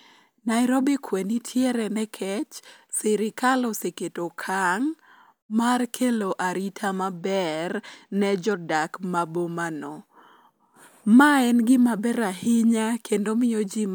Nairobi kuwe nitiere nikech sirikal oseketo okang' mar kelo arita maber ne jodak ma bomano. Mae en gimaber ahinya kendo miyo ji